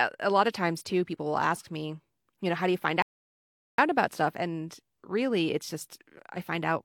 a, a lot of times too, people will ask me, you know, how do you find out about stuff? And really, it's just I find out